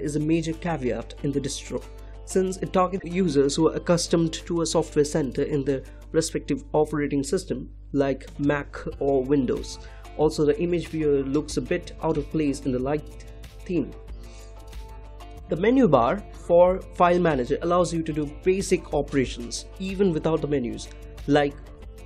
is a major caveat in the distro since it targets users who are accustomed to a software center in their respective operating system like Mac or Windows. Also, the image viewer looks a bit out of place in the light theme. The menu bar for File Manager allows you to do basic operations even without the menus like